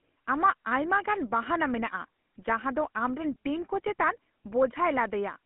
ᱟᱢᱟᱜ ᱟᱭᱢᱟ ᱜᱟᱱ ᱵᱟᱦᱟᱱᱟ ᱢᱮᱱᱟᱜᱼᱟ ᱡᱟᱦᱟᱸᱫᱚ ᱟᱢᱨᱮᱱ ᱴᱤᱢᱠᱚ ᱪᱮᱛᱟᱱ ᱵᱳᱡᱷᱟᱭ ᱞᱟᱫᱮᱭᱟ ᱾